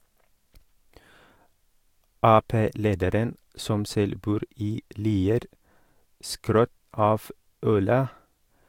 Ap-lederen, som selv bor i Lier, skrøt av ølet